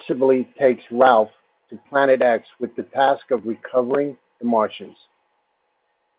forcibly takes Ralph to Planet X with the task of recovering the Martians.